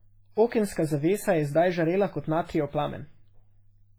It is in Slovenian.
Okenska zavesa je zdaj žarela kot natrijev plamen.